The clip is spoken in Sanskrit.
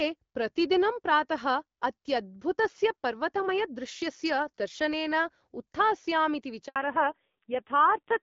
प्रतिदिनं प्रातः अत्यद्भुतस्य पर्वतमयदृश्यस्य दर्शनेन उत्थास्यामीति विचारः यथार्थतया